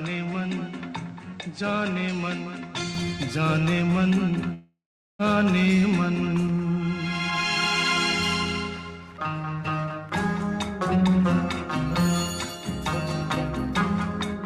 मन जाने मन जाने मन जाने मन